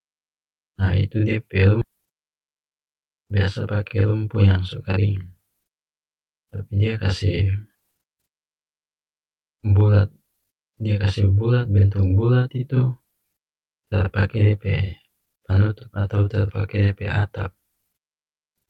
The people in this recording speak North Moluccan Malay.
nah itu dia pe rumah biasa pake rumpu yang so karing tapi dia kase bulat dia kase bulat bentuk bulat itu tara pake dia pe panutup atau tara pake dia pe atap